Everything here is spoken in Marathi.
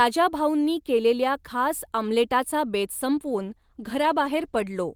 राजाभाऊंनी केलेल्या खास आमलेटाचा बेत संपवुन, घराबाहेर पडलो.